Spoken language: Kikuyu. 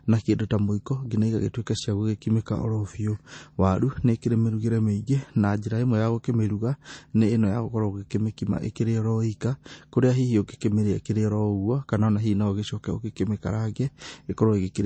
na kĩndũ ta mũiko, nginya igagituĩka cia gũkimĩka oro biũ. Waru nĩ ĩkĩrĩ mĩrugĩre mĩingĩ na njĩra imwe ya gũkĩmĩruga nĩ ĩno ya gũkorwo ũgĩkĩmĩkima ĩkĩri oro ika, kũria hihi ũngĩkĩmĩrĩa ĩkĩrĩ o ũguo, kana ona hihi no ũgĩcoke ũgĩkĩmĩkarange ĩkorwo